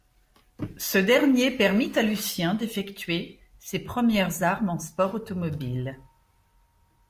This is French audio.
Ce dernier permit à Lucien d'effectuer ses premières armes en sport automobile.